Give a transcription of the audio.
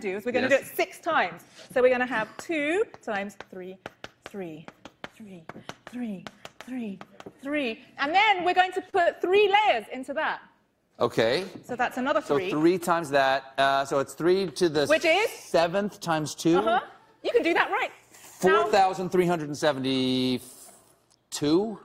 to do is we're going to yes. do it six times. So we're going to have two times three, three three, three, three, three. And then we're going to put three layers into that. Okay. So that's another three. So three times that. Uh, so it's three to the Which is? seventh times two. Uh-huh. You can do that right. 4,372?